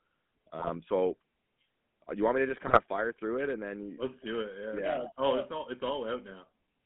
Um, so uh, you want me to just kind of fire through it and then you let's do it yeah, yeah. yeah oh it's all it's all out now